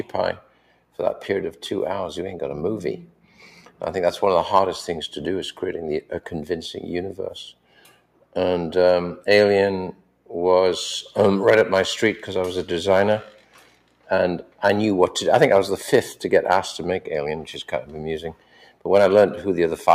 occupy for that period of two hours, you ain't got a movie. I think that's one of the hardest things to do is creating the, a convincing universe and um, Alien was um, right up my street because I was a designer, and I knew what to. do. I think I was the fifth to get asked to make Alien, which is kind of amusing. But when I learned who the other five